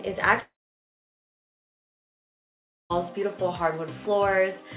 is actually walls, beautiful hardwood floors,